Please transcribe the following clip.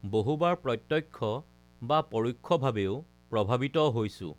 বহুবাৰ প্ৰত্যক্ষ বা পৰোক্ষভাৱেও প্ৰভাৱিত হৈছো